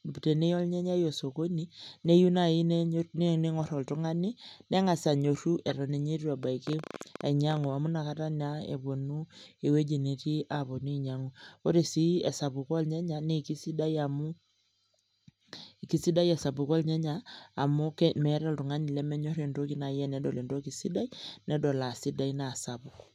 teniya olnyanyai osokoni neyou nai neening'orr oltung'ani neng'as anyorru eton ninye eitu ebaiki ainyang'u amu nakata naa epuonu ewueji netii aapuonu ainyang'u, ore sii esapuko oolnyanya naakesidai amu kesidai esapuko olnyanya amu meeta oltung'ani lemenyorr nai enedol entoki sidai nedol aasidai naasapuk.